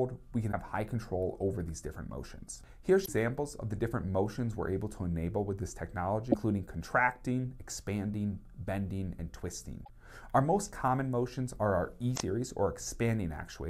we can have high control over these different motions. Here's examples of the different motions we're able to enable with this technology, including contracting, expanding, bending, and twisting. Our most common motions are our E series or expanding actuators,